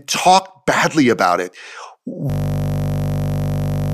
talk badly about it. Why